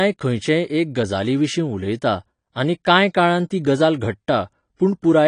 खंयचेय एके गजालीविशीं उलयता, आनी कांय काळान ती गजाल घडटा, पूण